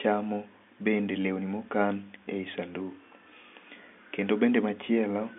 machamo bende lewni mokan e yi sanduk. Kendo bende machielo